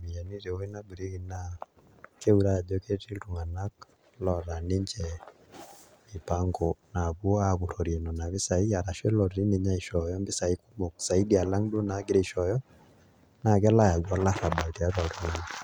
ooropiyiani tewuei naboreki naa keure ajo ketii iltung'anak loota ninche mipango naapuo aapurrorie nena pisaai arashu elo toi ninye aishooyo mpisaai kumok saidi alang' duo naagira aishooyo naa kelo ayau olarrabal tiatua iltung'anak.